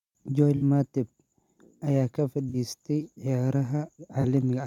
Joel Matip (Cameroon) ayaa ka fariistay ciyaaraha caalamiga